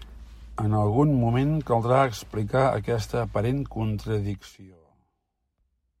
En algun moment caldrà explicar aquesta aparent contradicció.